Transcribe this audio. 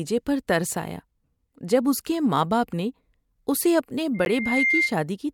پر ترس آیا جب اس کے ماں باپ نے اسے اپنے بڑے بھائی کی شادی کی